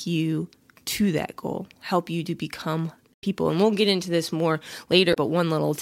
you to that goal, help you to become people. And we'll get into this more later, but one little